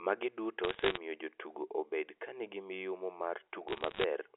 Magi duto osemiyo jotugo obedo ka ni gi miyumo mar tugo maber